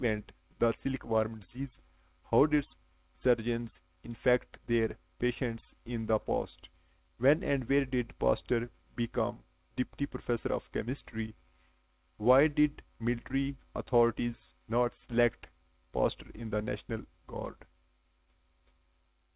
prevent the silkworm disease? How did surgeons infect their patients in the past? When and where did Pasteur become deputy professor of chemistry? Why did military authorities not select Pasteur in the National Guard?